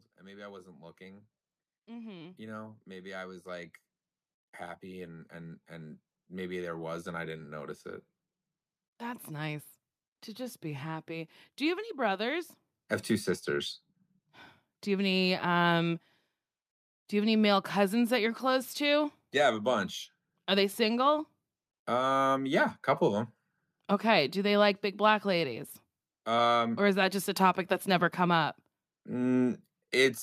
and maybe I wasn't looking. Mm-hmm. You know, maybe I was like happy and and and maybe there was and I didn't notice it. That's nice to just be happy. Do you have any brothers? I have two sisters. Do you have any um do you have any male cousins that you're close to? Yeah, I have a bunch. Are they single? Um, yeah, a couple of them. Okay. Do they like big black ladies? Um, or is that just a topic that's never come up? Mm, it's